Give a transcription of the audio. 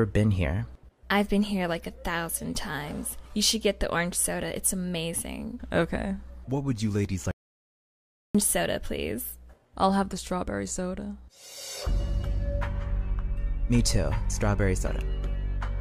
been here. I've been here like a thousand times. You should get the orange soda. It's amazing. Okay. What would you ladies like Orange soda, please. I'll have the strawberry soda. Me too. Strawberry soda.